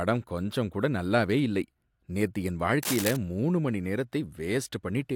படம் கொஞ்சம் கூட நல்லாவே இல்லை, நேத்து என் வாழ்க்கையில் மூணு மணி நேரத்தை வேஸ்ட் பண்ணிட்டேன்.